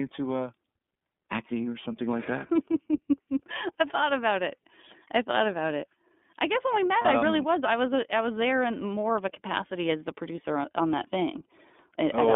into uh, acting or something like that? I thought about it. I thought about it. I guess when we met, um, I really um, was. I was a, I was there in more of a capacity as the producer on, on that thing. Eh, at, oh, at